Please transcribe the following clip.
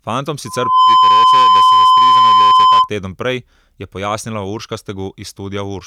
Fantom sicer priporočajo, da se za striženje odločijo kak teden prej, je pojasnila Urška Stegu iz Studia